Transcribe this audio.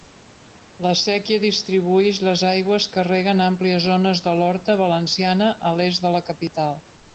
La séquia distribuïx les aigües que reguen àmplies zones de l'horta valenciana a l'est de la capital.